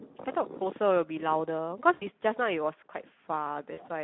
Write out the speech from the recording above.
I thought closer will be louder cause it's just now it was quite far that's why